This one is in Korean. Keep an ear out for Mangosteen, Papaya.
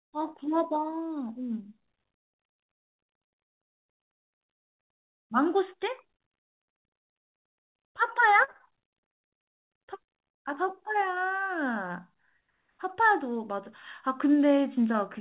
아, 구워봐. 응. 망고스틴? 파파야? 파- 아, 파파야. 파파야도 맞아. 아, 근데 진짜